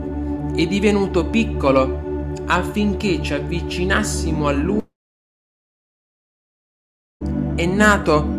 È divenuto piccolo affinché ci avvicinassimo a lui È nato